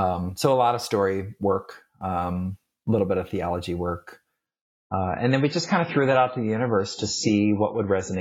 Um, so a lot of story work, a um, little bit of theology work, uh, and then we just kind of threw that out to the universe to see what would resonate